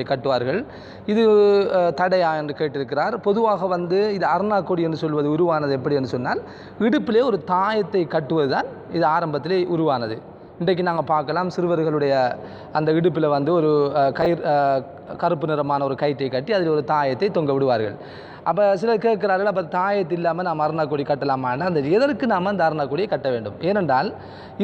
கட்டுவார்கள் இது தடையா என்று கேட்டிருக்கிறார் பொதுவாக வந்து இது அருணா கொடி என்று சொல்வது உருவானது எப்படி என்று சொன்னால் இடுப்பிலே ஒரு தாயத்தை கட்டுவது தான் இது ஆரம்பத்திலே உருவானது இன்றைக்கு நாங்கள் பார்க்கலாம் சிறுவர்களுடைய அந்த இடுப்பில் வந்து ஒரு கயிறு கருப்பு நிறமான ஒரு கயிற்றை கட்டி அதில் ஒரு தாயத்தை தொங்க விடுவார்கள் அப்போ சிலர் கேட்குறார்கள் அப்போ தாயத்து இல்லாமல் நாம் அருணாக்கொடி கட்டலாமான்னா அந்த எதற்கு நாம் அந்த அருணாக்கொடியை கட்ட வேண்டும் ஏனென்றால்